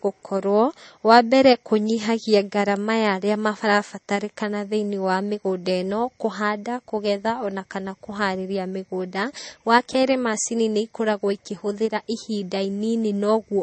gũkorwo, wa mbere kũnyihagia ngarama ya arĩa marabatarĩkana thĩiniĩ wa mĩgũnda ĩno, kũhanda, kũgetha ona kana kũharĩrĩa mĩgũnda, wakerĩ macini nĩ ikoragwo ikĩhũthĩra ihinda inini na ũguo